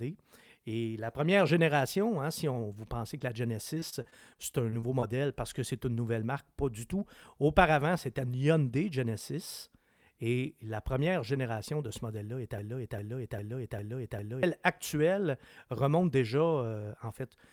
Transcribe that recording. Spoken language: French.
Et la première génération, hein, si on, vous pensez que la Genesis, c'est un nouveau modèle parce que c'est une nouvelle marque, pas du tout. Auparavant, c'était une Hyundai Genesis. Et la première génération de ce modèle-là est modèle actuel remonte déjà, euh, en fait,